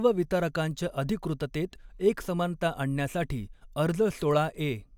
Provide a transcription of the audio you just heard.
वितरकांच्या अधिकृततेत एकसमानता आणण्यासाठी अर्ज सोळा ए